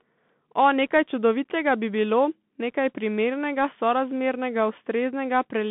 O, nekaj čudovitega bi bilo, nekaj primernega, sorazmernega, ustreznega,